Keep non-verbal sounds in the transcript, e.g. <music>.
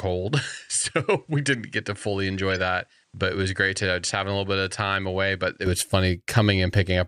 cold, <laughs> so we didn't get to fully enjoy that. But it was great to just having a little bit of time away. But it was funny coming and picking up